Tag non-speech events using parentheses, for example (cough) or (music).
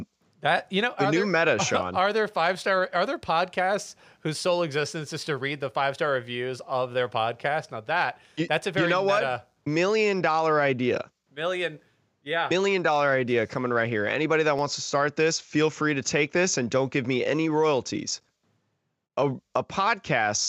That you know, the new there, meta, (laughs) Sean. Are there five star? Are there podcasts whose sole existence is to read the five star reviews of their podcast? Now that you, that's a very you know meta, what million dollar idea. Million, yeah, million dollar idea coming right here. Anybody that wants to start this, feel free to take this and don't give me any royalties. A a podcast